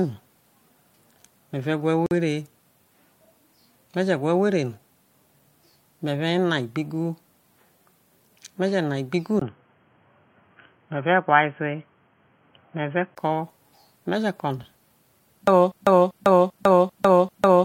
me ve we eware me je we eware no me ve nya na igbeju me je na igeigu no me ve wa ze me ko me